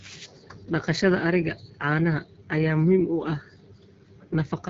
Dhaqashada ariga caanaha ayaa muhiim u ah nafaqada